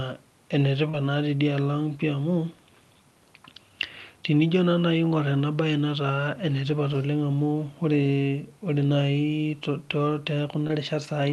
enetipat oleng tenkopang amu tenijo aingir enabae tekuna rishat